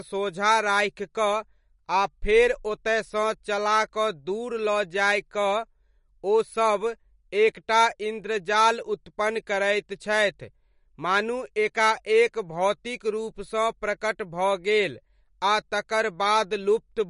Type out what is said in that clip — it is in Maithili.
सोझाँ राखिकऽ आ फेर ओतयसँ चलाकऽ दूर लऽ जाय कऽ, ओ सब एक टा इन्द्रजाल उत्पन्न करैत छथि मानू एकाएक भौतिक रूपसँ प्रकट भऽ गेल आ तकर बाद लुप्त